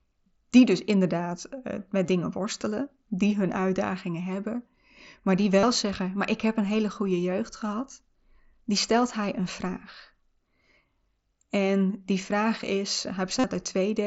die dus inderdaad eh, met dingen worstelen, die hun uitdagingen hebben, maar die wel zeggen: Maar ik heb een hele goede jeugd gehad die stelt hij een vraag. En die vraag is, hij bestaat uit twee